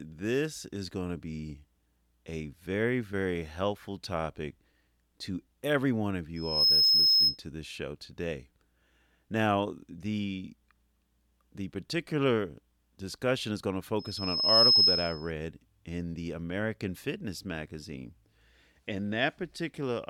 this is going to be a very, very helpful topic to every one of you all that's listening to this show today. Now, the the particular discussion is going to focus on an article that I read in the American Fitness magazine. And that particular